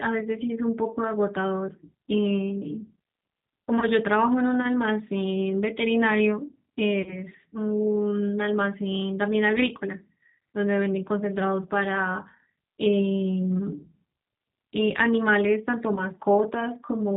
a veces sí es un poco agotador. Eh, como yo trabajo en un almacén veterinario, es un almacén también agrícola, donde venden concentrados para eh, eh, animales, tanto mascotas como